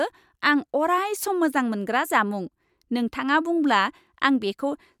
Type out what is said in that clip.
आं अराय सम मोजां मोनग्रा जामुं, नोंथाङा बुंब्ला आं बेखौ